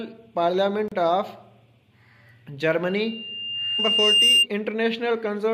parliament of Germany. Number 40. International